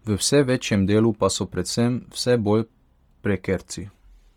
V vse večjem delu pa so predvsem vse bolj prekerci.